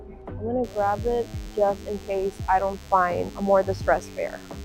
I'm gonna grab it just in case I don't find a more distressed bear.